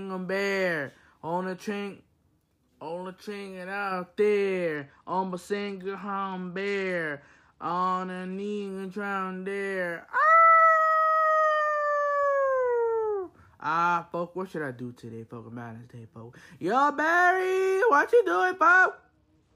on Bear. On the train, only it out there, on my single home bear, on a knee and drown there. Ah! ah, folk, what should I do today, folk? Madness Day, folk. Yo, Barry, what you doing, folk?